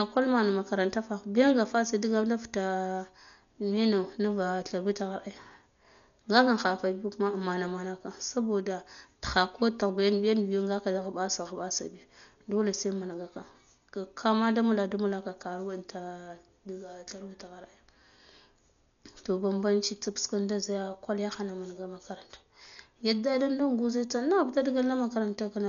nkur men mana makaranta fa guyage fataa adigilda fitah mbine nuva thir witgha ai ngaka khaka bi kuma mamanaka saboda tigha ko tghga yan yan biyo ghuɓasa ghuɓasa bi dole se menga ka ka kama muladu mulaka karuwe inta ndiga thirwitgha ai to banbanci tsib ngindi de ya ziyaghana kwal man makaranta ya dada in gwuza nude naghba da digilka makarantak